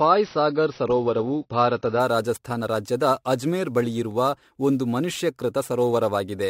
ಫಾಯ್ ಸಾಗರ್ ಸರೋವರವು ಭಾರತದ ರಾಜಸ್ಥಾನ ರಾಜ್ಯದ ಅಜ್ಮೇರ್ ಬಳಿಯಿರುವ ಒಂದು ಮನುಷ್ಯಕೃತ ಸರೋವರವಾಗಿದೆ.